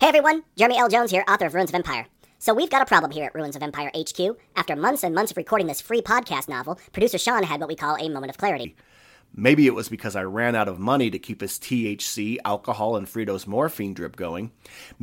Hey everyone, Jeremy L. Jones here, author of Ruins of Empire. So, we've got a problem here at Ruins of Empire HQ. After months and months of recording this free podcast novel, producer Sean had what we call a moment of clarity. Maybe it was because I ran out of money to keep his THC, alcohol, and Frito's morphine drip going.